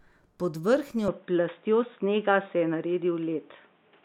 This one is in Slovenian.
Pod vrhnjo plastjo snega se je naredil led.